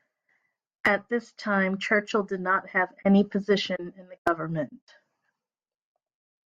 At this time Churchill did not have any position in the government.